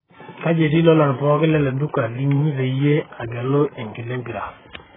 kaji etii lolan pooki lele duka linchi peyie agelu enkila empira